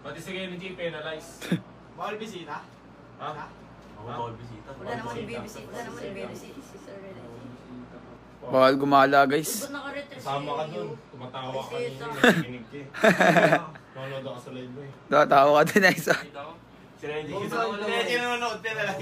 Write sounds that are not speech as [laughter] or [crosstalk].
Pati si ni G, penalize. [laughs] Bawal bisita? Ha? Ako bawal bisita. Wala naman bisita. ibibisita si Sir Religy. Bawal gumala, guys. Ba't ka dun. Tumatawa ka Bisita. nyo. Nakikinig ka eh. [laughs] Manood ako sa live mo eh. Tatawa ka din, Isa. Kita ko. Si Reggie. Kung saan wala- Reggie nanonood, penalize.